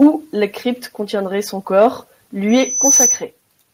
où la crypte contiendrait son corps, lui est consacrée.